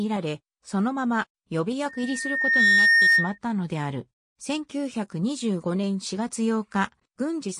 られ、そのまま予備役入りすることになってしまったのである。1925年4月8日、軍事